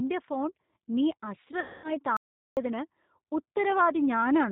നിന്‍റെ ഫോൺ നീ അശ്രദ്ധമായി താഴെയിട്ടതിന് ഉത്തരവാദി ഞാനാണോ!